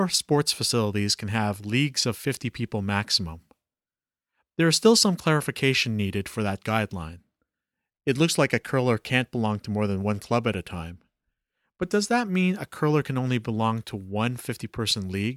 sports facilities can have leagues of 50 people maximum. There is still some clarification needed for that guideline. It looks like a curler can't belong to more than one club at a time. But does that mean a curler can only belong to one 50 person league